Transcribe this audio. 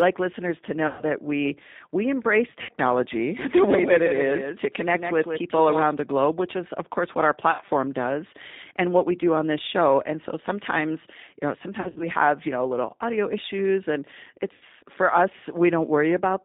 like listeners to know that we we embrace technology the way that it is to connect with people around the globe, which is of course what our platform does and what we do on this show. And so sometimes, you know, sometimes we have, you know, little audio issues and it's for us we don't worry about